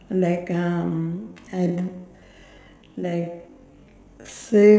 like um I do like